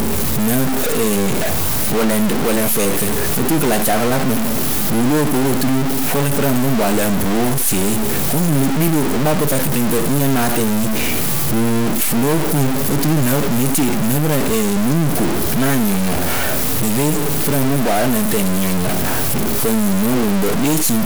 nǝ. wɛlɛŋɖǝ wɛlɛŋfwkǝ oturǝ kɨ laca pɨ la kpɛ wɨ wɨ lóo kuŋ oturu wɩlɩ pɨrǝŋ pʊŋpʊa lǝ́ǝ pǝ ŋ po po tieye. Wǝ mɨŋ le kpii rɨ wɨkpakpɨ sa kɨtɨŋkǝ nyana tɛŋwe. wɨ lóo kuŋ oturu nǝ netie nǝpɨrǝŋ netie ko na nyɩŋ ŋwɨ deve pɨrǝŋ pʊŋpʊa rɛŋ nɨŋ tɨ ŋ nyɩŋ ŋwɨ kɨŋ nyɩ nowɨpɔŋkpǝ. Lée ci ŋ